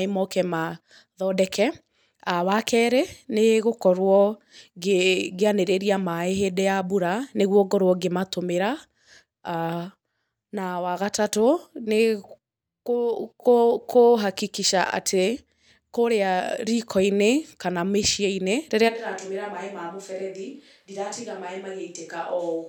moke mathodeke, wa kerĩ nĩ gũkorwo ngĩanĩrĩria maaĩ hĩndĩ ya mbura nĩ guo ngorwo ngĩmatũmĩra, na wagatatũ nĩ kũ hakikisha atĩ, kũũrĩa riko-inĩ kana mĩciĩ-inĩ rĩrĩa ndĩratũmĩra maaĩ ma mũberethi ndĩratiga maaĩ magĩitĩka oũguo.